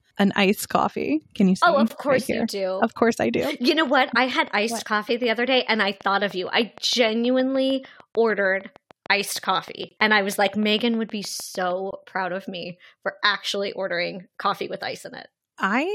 an iced coffee. Can you see? Oh, of course right you do. Of course I do. You know what? I had iced what? coffee the other day and I thought of you. I genuinely ordered iced coffee. And I was like, Megan would be so proud of me for actually ordering coffee with ice in it. I